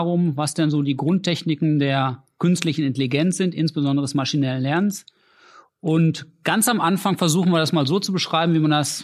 darum, was denn so die Grundtechniken der künstlichen Intelligenz sind, insbesondere des maschinellen Lernens. Und ganz am Anfang versuchen wir das mal so zu beschreiben, wie man das